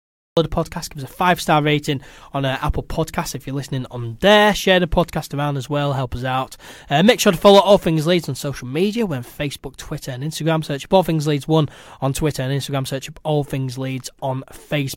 the podcast? Give us a five star rating on uh, Apple Podcasts if you're listening on there. Share the podcast around as well. Help us out. Uh, make sure to follow All Things Leeds on social media. We're on Facebook, Twitter, and Instagram. Search up All Things Leeds One on Twitter and Instagram. Search up All Things Leeds on Facebook.